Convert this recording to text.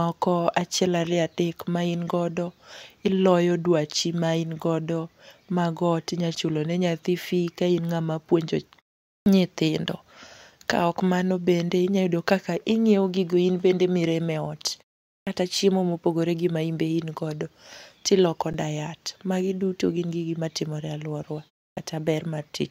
moko achiel ariyo adek ma in godo. Iloyo dwachi ma in godo mag ot. Inyalo chulo ne go nyathi fee ka in ng'ama puonjo nyithindo. Ka ok mano bende inyalo yudo kaka inyiewo gigo in bende ma iremo e ot. Kata chiemo mopogore gi ma in be in godo. To iloko diet. Magi duto gin gige matimore e alworawa, kata ber mar